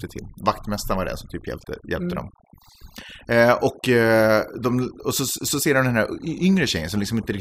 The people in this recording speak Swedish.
till. Vaktmästaren var den som typ hjälpte, hjälpte mm. dem. Eh, och, eh, de, och så, så ser de den här yngre tjejen som liksom inte